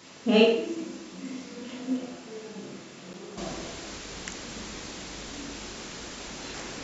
right